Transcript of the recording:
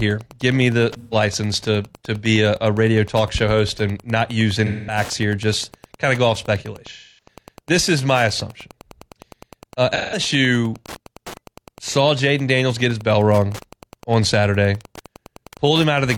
here. Give me the, license to to be a, a radio talk show host and not use any facts here. Just kind of go off speculation. This is my assumption. Uh, LSU saw Jayden Daniels get his bell rung on Saturday, pulled him out of the